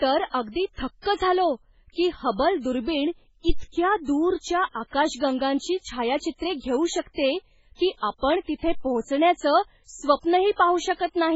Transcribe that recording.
तर अगदी थक्क झालो की हबल दुर्बिण इतक्या दूरच्या आकाशगंगांची छायाचित्रे घेऊ शकते की आपण तिथे पोहोचण्याचं स्वप्नही पाहू शकत